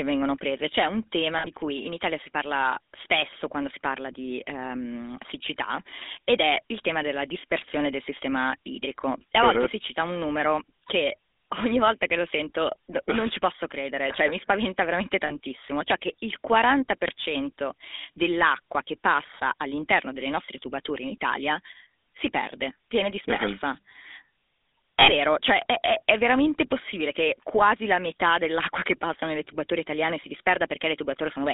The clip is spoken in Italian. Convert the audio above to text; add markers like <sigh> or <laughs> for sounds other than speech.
vengono prese, c'è un tema cui in Italia si parla spesso quando si parla di um, siccità ed è il tema della dispersione del sistema idrico. E a volte uh-huh. si cita un numero che <laughs> ogni volta che lo sento no, non ci posso credere, cioè mi spaventa veramente tantissimo, cioè che il 40% dell'acqua che passa all'interno delle nostre tubature in Italia si perde, viene dispersa. Uh-huh. È vero, cioè è, è, è, veramente possibile che quasi la metà dell'acqua che passa nelle tubature italiane si disperda perché le tubature sono